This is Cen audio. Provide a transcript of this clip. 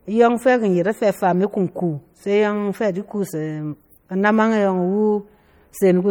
ayↄng fɛ kin yet afɛ faa e kin ku se ayↄng fɛ adi kus ɛ kanamang e yↄng iwu se ni